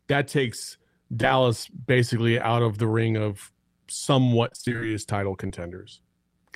that takes Dallas basically out of the ring of somewhat serious title contenders.